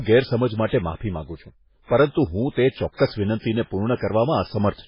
ગેરસમજ માટે માફી માંગું છું, પરંતુ હું તે ચોક્કસ વિનંતીને પૂર્ણ કરવામાં અસમર્થ